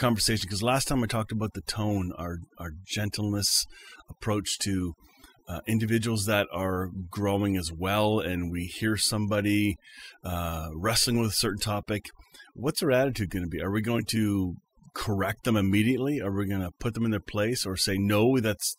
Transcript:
conversation because last time I talked about the tone, our our gentleness approach to uh, individuals that are growing as well, and we hear somebody uh, wrestling with a certain topic. What's their attitude going to be? Are we going to correct them immediately? Are we going to put them in their place or say, no, that's